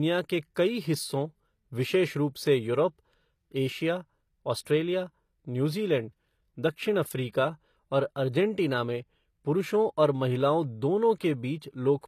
दुनिया के कई हिस्सों, विशेष रूप से यूरोप, एशिया, ऑस्ट्रेलिया, न्यूज़ीलैंड, दक्षिण अफ़्रीका और अर्जेंटीना में पुरुषों और महिलाओं दोनों के बीच लोकप्रिय